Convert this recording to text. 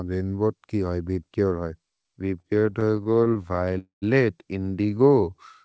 रैन्बोव् कि होइ?। भिप् क्योर् होइ?। भिप् क्योर् होइ गोल् विओलेत्, इन्दिगो,